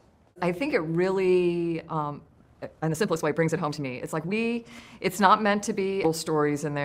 I think it really um, in the simplest way, brings it home to me. It's like we, it's not meant to be stories in